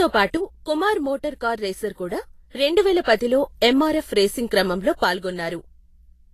పాటు, Kumar motor car racer కూడా, రెండువేల పదిలో ఎమ్ ఆర్ ఎఫ్ రేసింగ్ క్రమంలో పాల్గొన్నారు.